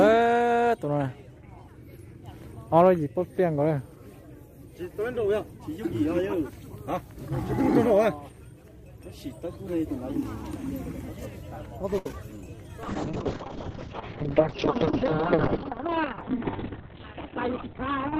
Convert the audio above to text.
rồi tụi nó ở đây gì bóp tiền rồi chỉ tới đâu vậy chỉ giúp gì thôi chứ hả chỉ tới đâu rồi chỉ tới cú đây tụi nó nó đủ đó chỉ tất ta đấy